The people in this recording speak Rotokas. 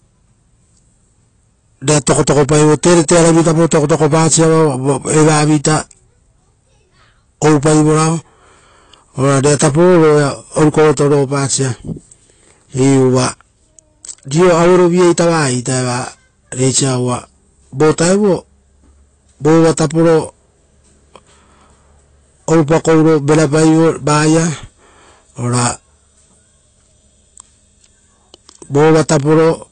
tokotokopaivo koroviri ravi tokotokopasa evavita oupaivora, ora rera tapo reia orikoroto ropasa. Iuu uva, airo, auroviaita vai eva resa uva vo taeuvo vutao vova tapo orupakoro verapaivo vaia, ora vovatapo